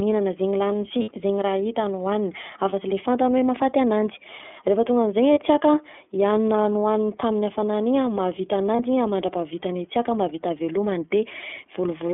mihinana zegny laniny si, zegny raha itany oaniny afa-tsy le fantany hoe mahafaty ananjy, rehefa tonfa am'zay hatsiaka an, i hanina nohaniny tamin’ny hafanana iny an, mahavita ananjy mandram-pahavita ny hatsiaka mahavita havelomany, de volovolony